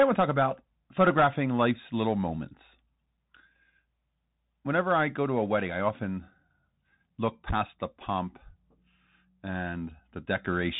I want to talk about photographing life's little moments. Whenever I go to a wedding, I often look past the pomp and the decorations